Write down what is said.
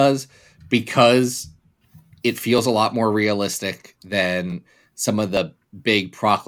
does because it feels a lot more realistic than some of the big